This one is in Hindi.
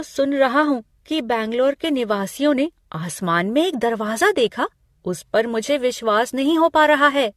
सुन रहा हूँ कि बैंगलोर के निवासियों ने आसमान में एक दरवाजा देखा, उस पर मुझे विश्वास नहीं हो पा रहा है।